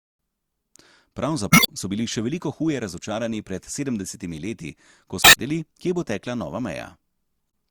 Pravzaprav so bili še veliko huje razočarani pred sedemdesetimi leti, ko izvedeli, kje bo tekla nova meja.